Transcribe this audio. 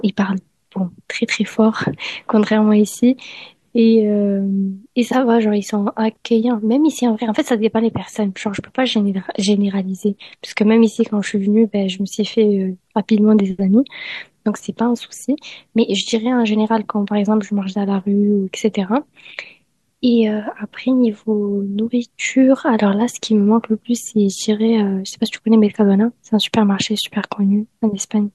ils parlent bon, très très fort, contrairement ici. Et, euh, et ça va, genre, ils sont accueillants. Même ici, en vrai, en fait, ça dépend des personnes. Genre, je peux pas généra- généraliser. Parce que même ici, quand je suis venue, ben, je me suis fait euh, rapidement des amis. Donc, c'est pas un souci. Mais je dirais en général, quand par exemple, je marche dans la rue, ou etc. Et euh, après, niveau nourriture, alors là, ce qui me manque le plus, c'est, je dirais, euh, je sais pas si tu connais Mercadona, c'est un supermarché super connu en Espagne.